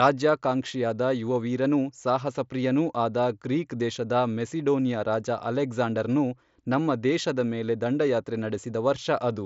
ರಾಜ್ಯಾಕಾಂಕ್ಷಿಯಾದ ಯುವವೀರನೂ ಸಾಹಸಪ್ರಿಯನೂ ಆದ ಗ್ರೀಕ್ ದೇಶದ ಮೆಸಿಡೋನಿಯಾ ರಾಜ ಅಲೆಗ್ಜಾಂಡರ್ನು ನಮ್ಮ ದೇಶದ ಮೇಲೆ ದಂಡಯಾತ್ರೆ ನಡೆಸಿದ ವರ್ಷ ಅದು